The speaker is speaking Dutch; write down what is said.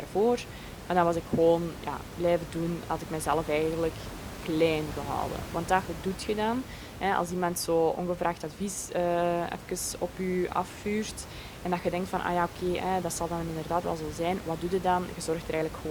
daarvoor. Maar dan was ik gewoon ja, blijven doen, had ik mezelf eigenlijk klein gehouden. Want dat doet je dan. Hè, als iemand zo ongevraagd advies uh, even op je afvuurt en dat je denkt van, ah ja, oké, dat zal dan inderdaad wel zo zijn. Wat doe je dan? Je zorgt er eigenlijk